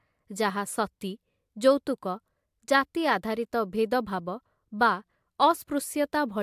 ଯାହା ସତୀ, ଯୌତୁକ, ଜାତି ଆଧାରିତ ଭେଦଭାବ ବା ଅସ୍ପୃଶ୍ୟତା